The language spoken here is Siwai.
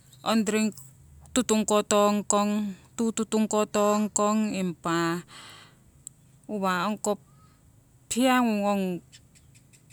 ong drink tutung kotongkong, tuu tutung ko tongkong, impa uwa ongko hiya ngung ong